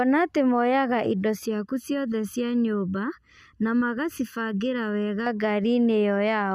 kuona atĩ moyaga indo ciaku ciothe cia nyũmba, na magacibangĩra wega ngari-inĩ ĩyo yao,